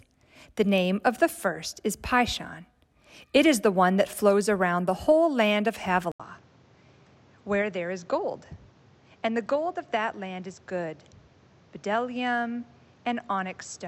The name of the first is Pishon. It is the one that flows around the whole land of Havilah where there is gold. And the gold of that land is good. Bdellium and onyx